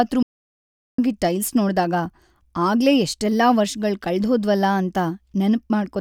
ಬಾತ್ರೂಮಲ್ಲಿ ಹಾಳಾಗಿದ್ ಟೈಲ್ಸ್‌ ನೋಡ್ದಾಗ, ಆಗ್ಲೇ ಎಷ್ಟೆಲ್ಲ ವರ್ಷಗಳ್ ಕಳೆದ್ಹೋದ್ವಲ ಅಂತ ನೆನ್ಪ್‌ ಮಾಡ್ಕೋತಾ